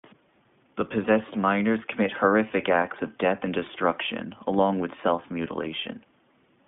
The possessed miners commit horrific acts of death and destruction, along with self-mutilation.